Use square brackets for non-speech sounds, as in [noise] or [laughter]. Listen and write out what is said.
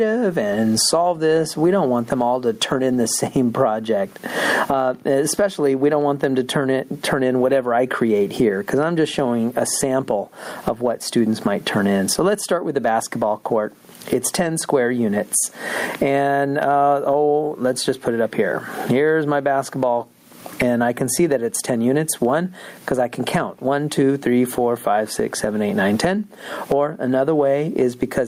and solve this. We don't want them all to turn in the [laughs] same project. Uh, especially, we don't want them to turn it turn in whatever I create here because I'm just showing a sample of what students might turn in. So let's start with the basketball court. It's 10 square units, and uh, oh, let's just put it up here. Here's my basketball, and I can see that it's 10 units. One, because I can count 1, 2, 3, 4, 5, 6, 7, 8, 9, 10. Or another way is because